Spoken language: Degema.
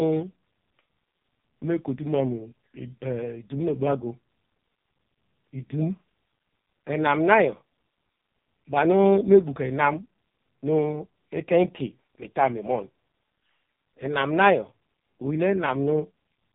mekotunan idu idu miuibagi i dum enaneya bom mebuka inam nu ikein iki niutan minon enamayo oyiri enanu